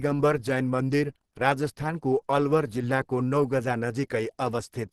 दिगम्बर जैन मन्दिर राजस्थानको अलवर जिल्लाको नौगजा नजिकै अवस्थित